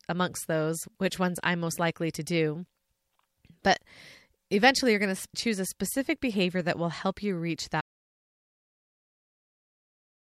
amongst those which ones I'm most likely to do. But eventually, you're going to choose a specific behavior that will help you reach that